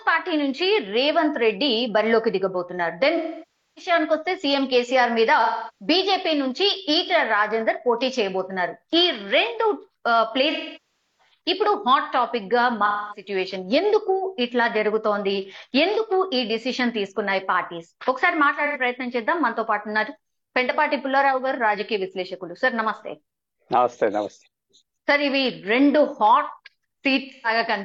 party నుంచి రేవంత్ రెడ్డి బరిలోకి దిగబోతున్నారు then విషయానికి వస్తే సీఎం కేసీఆర్ మీద బీజేపీ నుంచి ఈటల రాజేందర్ పోటీ చేయబోతున్నారు ఈ రెండు ప్లేసెస్ ఇప్పుడు హాట్ టాపిక్ గా సిచ్యువేషన్ ఎందుకు ఇట్లా జరుగుతోంది ఎందుకు ఈ డిసిషన్ తీసుకున్నాయి పార్టీస్ ఒకసారి మాట్లాడే ప్రయత్నం చేద్దాం మనతో పాటు ఉన్నారు పెంటపాటి పుల్లారావు గారు రాజకీయ విశ్లేషకులు సార్ నమస్తే నమస్తే నమస్తే సార్ ఇవి రెండు హాట్ సీట్స్ లాగా